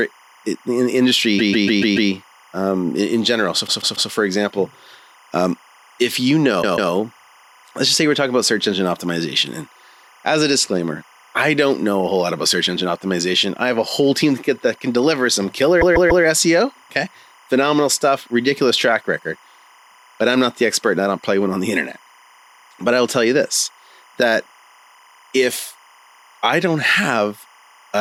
are in the industry um, in, in, general. So, for example, um, if you know, let's just say we're talking about search engine optimization. And as a disclaimer, I don't know a whole lot about search engine optimization. I have a whole team that can, that can deliver some killer SEO. Okay. Phenomenal stuff, ridiculous track record. But I'm not the expert and I don't play one on the internet. But I will tell you this that if I don't have